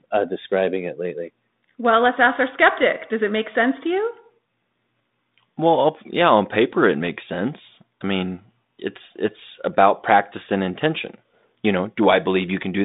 uh, describing it lately. Well, let's ask our skeptic. Does it make sense to you? Well, yeah, on paper it makes sense. I mean, it's it's about practice and intention you know, do I believe you can do